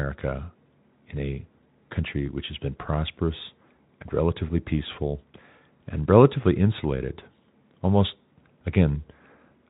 America in a country which has been prosperous and relatively peaceful and relatively insulated, almost, again,